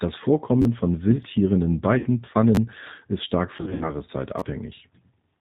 Das Vorkommen von Wildtieren in beiden Pfannen ist stark von der Jahreszeit abhängig.